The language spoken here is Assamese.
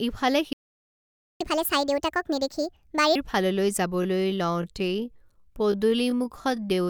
ইফালে সিফালে চাই দেউতাকক নেদেখি বাৰীৰ ফাললৈ যাবলৈ লওঁতেই পদূলিমূখত